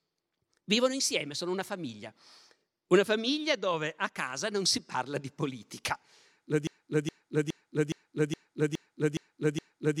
Vivono insieme, sono una famiglia. Una famiglia dove a casa non si parla di politica. Lo